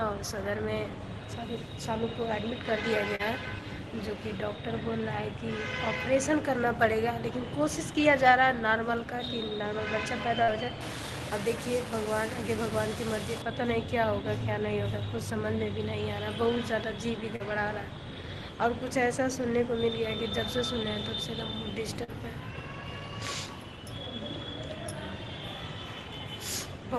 और सदर में सालू को एडमिट कर दिया गया है जो कि डॉक्टर बोल रहा है कि ऑपरेशन करना पड़ेगा लेकिन कोशिश किया जा रहा है नॉर्मल का कि नॉर्मल बच्चा पैदा हो जाए अब देखिए भगवान के भगवान की मर्ज़ी पता नहीं क्या होगा क्या नहीं होगा कुछ समझ में भी नहीं आ रहा बहुत ज़्यादा जी भी घबरा रहा है और कुछ ऐसा सुनने को मिल गया कि जब से सुने हैं तब से ना डिस्टर्ब है